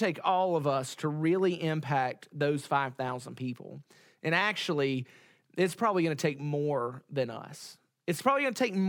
take all of us to really impact those 5,000 people. And actually, it's probably going to take more than us. It's probably going to take